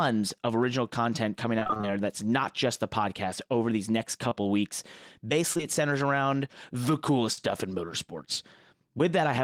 of original content coming out on there that's not just the podcast over these next couple weeks. Basically, it centers around the coolest stuff in motorsports. With that, I have